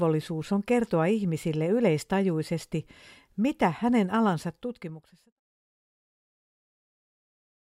velvollisuus on kertoa ihmisille yleistajuisesti, mitä hänen alansa tutkimuksessa tapahtuu. Millaista